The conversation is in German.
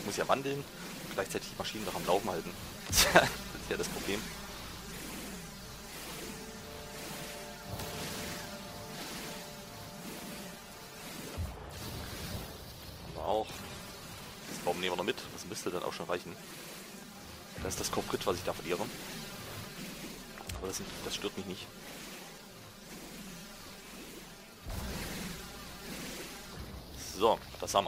ich muss ja wandeln und gleichzeitig die Maschinen noch am Laufen halten. das ist ja das Problem. Aber auch. Diesen Baum nehmen wir noch mit, das müsste dann auch schon reichen. Das ist das Kopfrit, was ich da verliere. Aber das, das stört mich nicht. So, das haben